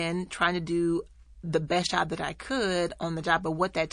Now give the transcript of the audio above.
trying to do the best job that I could on the job. But what that